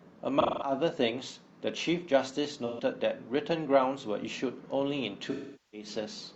among other things the Chief Justice noted that written grounds were issued only in two cases